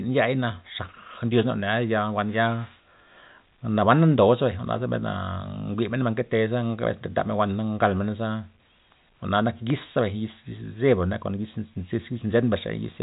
mbdin yai' na xa'ga ndyuza naba nea ya wan ya nabana ndoba bay jwa'na ze besna nji'mena men nketemen za abes ntab wana'na ngalmenaza, jwa'na nak yizabay yiz yiz zebana na kon yiz- yiz nzed mbesxa yiz